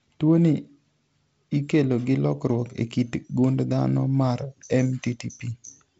tuoni ikelo gi lokruok e kit gund dhano mar MTTP